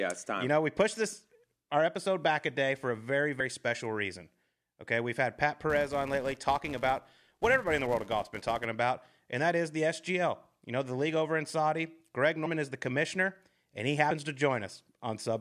Yeah, it's time. You know we pushed this our episode back a day for a very very special reason. Okay, we've had Pat Perez on lately talking about what everybody in the world of golf's been talking about, and that is the SGL. You know the league over in Saudi. Greg Norman is the commissioner, and he happens to join us on